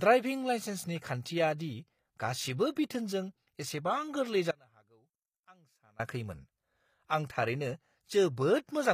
Driving लाइसेन्सनि खान्थिया दि गासिबो बिथोनजों एसेबां गोरलै सानाखैनोमोन । आं थारैनो जोबोद मोजां